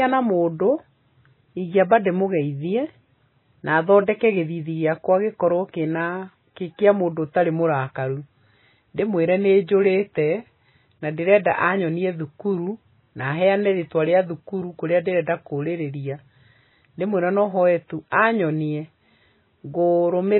na mũndũ, ingĩamba ndĩmũgeithie, na thondeke gĩthithi gĩakwa gĩkorũo kĩ na, kĩ kĩa mũndũ ũtarĩ mũrakaru ndĩmwĩre nĩ njũrĩte ,na ndĩrenda anyonie thukuru, na heane rĩtwa rĩa thukuru kũrĩa ndĩrenda kũũrĩrĩria, ndĩmwĩre no hoe tu anyonie ngũrũmĩrĩra